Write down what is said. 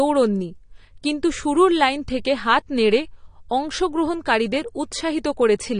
দৌড়ননি, কিন্তু শুরুর লাইন থেকে হাত নেড়ে অংশগ্রহণকারীদের উৎসাহিত করেছিলেন।